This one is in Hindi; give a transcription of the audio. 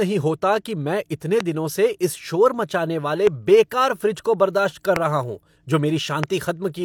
नहीं होता कि मैं इतने दिनों से इस शोर मचाने वाले, बेकार फ़्रिज को बर्दाश्त कर रहा हूँ जो मेरी शांति खत्म किए